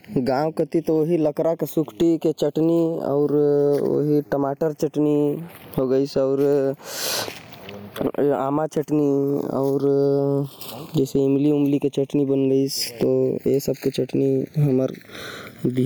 हमन तो लकड़ा, सुकठी, टमाटर, आम अउ। इमली के चटनी